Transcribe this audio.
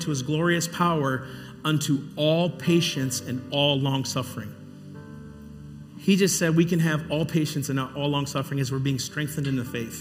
to his glorious power, unto all patience and all long suffering. He just said we can have all patience and all long suffering as we're being strengthened in the faith.